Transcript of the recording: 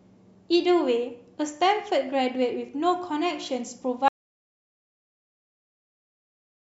either way a Stanford graduate with no connections provide